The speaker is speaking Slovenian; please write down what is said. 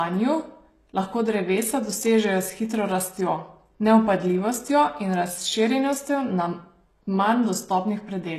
lahko drevesa dosežejo s hitro rastjo, nevpadljivostjo in razširjenostjo na manj dostopnih